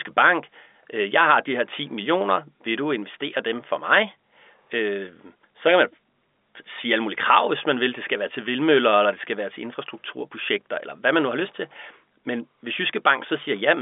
Bank, øh, jeg har de her 10 millioner, vil du investere dem for mig? Øh, så kan man sige alle mulige krav, hvis man vil. Det skal være til vildmøller, eller det skal være til infrastrukturprojekter, eller hvad man nu har lyst til. Men hvis Jyske Bank så siger, jamen